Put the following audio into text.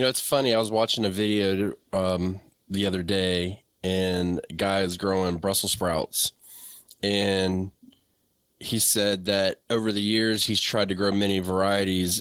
know, it's funny. I was watching a video um, the other day, and guys growing Brussels sprouts, and he said that over the years he's tried to grow many varieties,